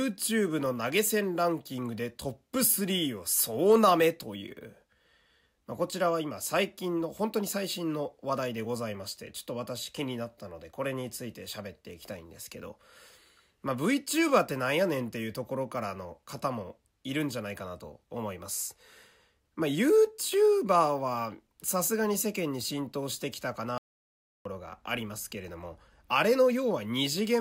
YouTube の投げ銭ランキングでトップ3を総なめという。まあ、こちらは今最近の、本当に最新の話題でございまして、ちょっと私気になったので、これについて喋っていきたいんですけど、まあ、VTuber ってなんやねんっていうところからの方もいるんじゃないかなと思います。まあ、YouTuber はさすがに世間に浸透してきたかな、ろがありますけれども、あれの要は二次元